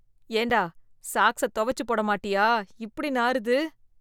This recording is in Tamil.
ஏண்டா சாக்ஸ துவச்சு போட மாட்டியா இப்படி நாறுது.